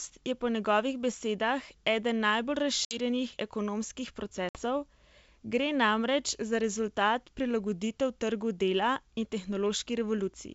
je po njegovih besedah eden najbolj razširjenih ekonomskih procesov, gre namreč za rezultat prilagoditev trgu dela in tehnološki revoluciji.